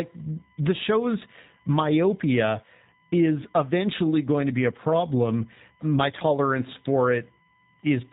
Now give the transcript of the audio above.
the show's myopia is eventually going to be a problem. My tolerance for it is